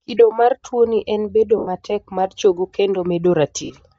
kido mar tuoni en bedo matek mar chogo kendo medo ratil